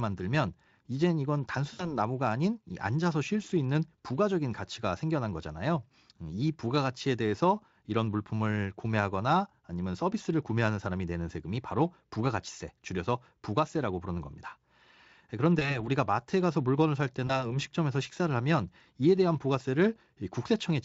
만들면 이젠 이건 단순한 나무가 아닌 앉아서 쉴 수 있는 부가적인 가치가 생겨난 거잖아요. 음, 이 부가가치에 대해서 이런 물품을 구매하거나 아니면 서비스를 구매하는 사람이 내는 세금이 바로 부가가치세, 줄여서 부가세라고 부르는 겁니다. 네, 그런데 우리가 마트에 가서 물건을 살 때나 음식점에서 식사를 하면 이에 대한 부가세를 국세청에